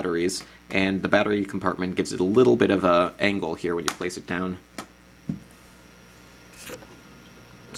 batteries, and the battery compartment gives it a little bit of an angle here when you place it down.